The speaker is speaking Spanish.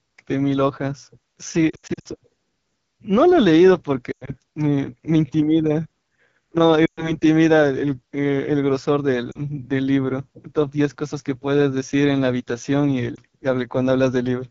de mil hojas. Sí, sí, eso. No lo he leído porque me, me intimida. No, intimida el, eh, el grosor del, del libro. Top diez cosas que puedes decir en la habitación y, el, y hable- cuando hablas del libro.